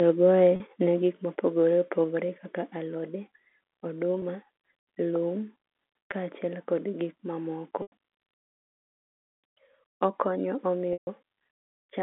goye ne gik mopogore opogore kaka alode, oduma, lum ka achiel kod gik mamoko. Okonyo omiyo